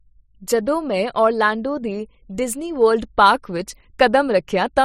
ਜਦੋਂ ਮੈਂ ਓਰਲੈਂਡੋ ਦੇ ਡਿਜ਼ਨੀਵਰਲਡ ਪਾਰਕ ਵਿੱਚ ਕਦਮ ਰੱਖਿਆ ਤਾਂ